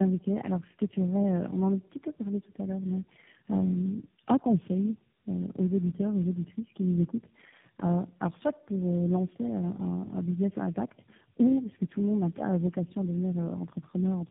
invités. Alors, ce que tu aurais, on en a un petit peu parlé tout à l'heure, mais un conseil aux auditeurs, aux auditrices qui nous écoutent. alors, soit pour lancer un, business à impact, ou parce que tout le monde n'a pas vocation à devenir entrepreneur,